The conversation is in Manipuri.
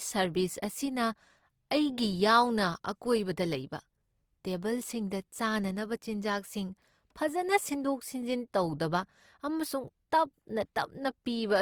ꯁꯔꯕꯤꯁ ꯑꯁꯤꯅ ꯑꯩꯒꯤ ꯌꯥꯎꯅ ꯑꯀꯣꯏꯕꯗ ꯂꯩꯕ ꯇꯦꯕꯜꯁꯤꯡꯗ ꯆꯥꯅꯅꯕ ꯆꯤꯟꯖꯥꯛꯁꯤꯡ ꯐꯖꯅ ꯁꯤꯟꯗꯣꯛ ꯁꯤꯟꯖꯤꯟ ꯇꯧꯗꯕ ꯑꯃꯁꯨꯡ ꯇꯞꯅ ꯇꯞꯅ ꯄꯤꯕ